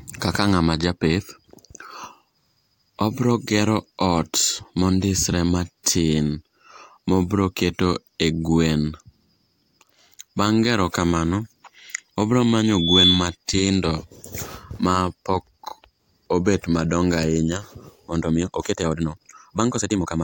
Kaka ng'ama japith, obrogero ot mondisre matin mobroketo e gwen bang' gero kamano, obromanyo gwen matindo mapok obet madongo ahinya mondo omi oket e odno. Bang' kosetimo kamano,